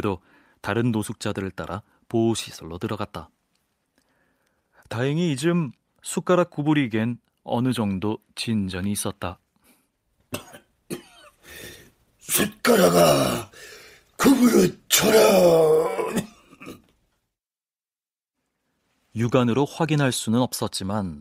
그도 다른 노숙자들을 따라 보호시설로 들어갔다. 다행히 이쯤 숟가락 구부리기엔 어느 정도 진전이 있었다. 숟가락아, 그그릇처럼 육안으로 확인할 수는 없었지만